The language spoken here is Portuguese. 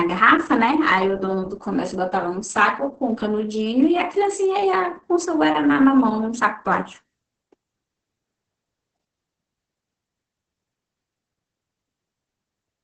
garrafa, né? Aí o dono do comércio botava no saco com um canudinho e a criancinha ia com seu guaraná na mão, num saco plástico.